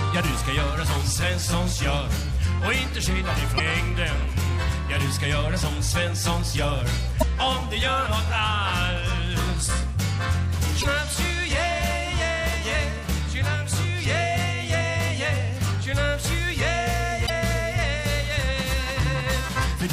Ja, du ska göra som Svenssons gör och inte skilja dig mängden. Ja, du ska göra som Svenssons gör, om du gör nåt alls. loves you, yeah, yeah, yeah. She loves you, yeah, yeah, yeah. She loves you, yeah, yeah, yeah, yeah. För du